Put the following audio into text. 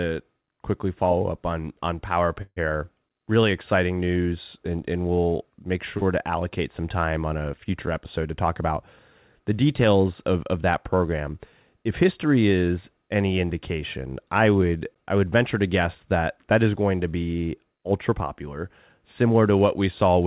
to quickly follow up on on power pair really exciting news, and, and we'll make sure to allocate some time on a future episode to talk about the details of, of that program. If history is any indication, I would I would venture to guess that that is going to be ultra popular, similar to what we saw